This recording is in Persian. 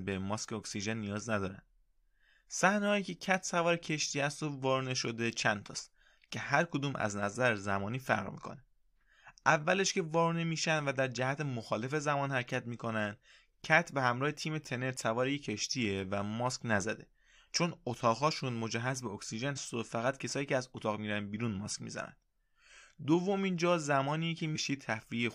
به ماسک اکسیژن نیاز ندارن صحنههایی که کت سوار کشتی است و وارونه شده چند تاست که هر کدوم از نظر زمانی فرق میکنه اولش که وارونه میشن و در جهت مخالف زمان حرکت میکنن کت به همراه تیم تنر سوار کشتیه و ماسک نزده چون اتاقهاشون مجهز به اکسیژن هست و فقط کسایی که از اتاق میرن بیرون ماسک میزنن دوم اینجا زمانی که می کشتی تفریحی